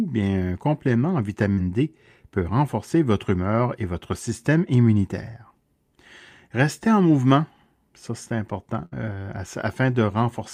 bien un complément en vitamine D peut renforcer votre humeur et votre système immunitaire. Restez en mouvement, ça c'est important, euh, afin de renforcer